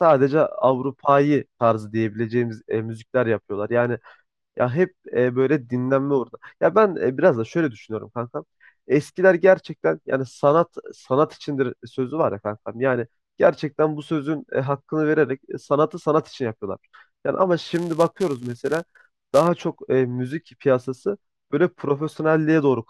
sadece Avrupa'yı tarzı diyebileceğimiz e, müzikler yapıyorlar. Yani Ya hep e, böyle dinlenme orada. Ya ben e, biraz da şöyle düşünüyorum kankam. Eskiler gerçekten yani sanat sanat içindir sözü var ya kankam. Yani gerçekten bu sözün e, hakkını vererek e, sanatı sanat için yapıyorlar. Yani ama şimdi bakıyoruz mesela daha çok e, müzik piyasası böyle profesyonelliğe doğru